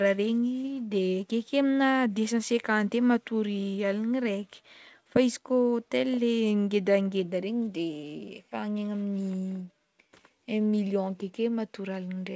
regny de akeke amna deux cent cinquante eo matory alina raiky izy koa le hotel ngedangeda regny de efa agny amny un million akeke matory aligny